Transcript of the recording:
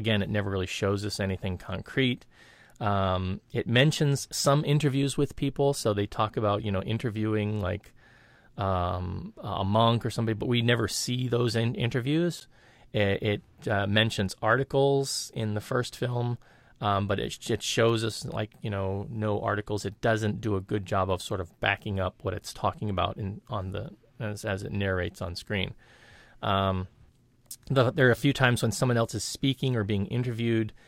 again, it never really shows us anything concrete. Um, it mentions some interviews with people, so they talk about you know interviewing like um, a monk or somebody, but we never see those in interviews. It, it uh, mentions articles in the first film, um, but it, it shows us like you know no articles. It doesn't do a good job of sort of backing up what it's talking about in on the as, as it narrates on screen. Um, the, there are a few times when someone else is speaking or being interviewed,